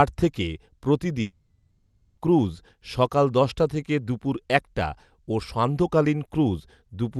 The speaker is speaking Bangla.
ঘাট থেকে প্রতিদিন ক্রুজ সকাল দশটা থেকে দুপুর একটা ও সান্ধ্যকালীন ক্রুজ দুপুর